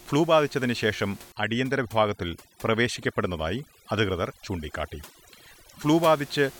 flu ബാധിച്ചതിന് ശേഷം അടിയന്തര വിഭാഗത്തിൽ പ്രവേശിക്കപ്പെടുന്നതായി അധികൃതർ ചൂണ്ടിക്കാട്ടി ഫ്ലൂ ബാധിച്ച്